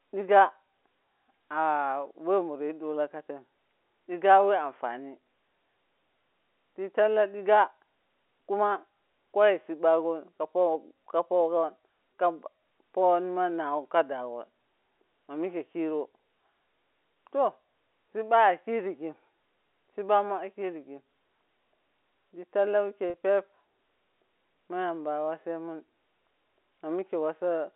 digga a wo muriyi dagde a tem digga weh anfani ti talla digga kuma koyi sibago ka pogang ka foni ma nago ka dagon mamike kiro, toh sibba a kirishim, sibbaman a kirishim ti talla wake peb ma yamba wosemun ma mike woso,